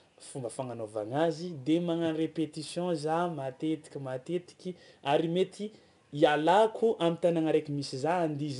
fomba fanagnaovagna azy de magnano répétition za matetiky matetiky ary mety ialako am'tanàgna raiky misy za andia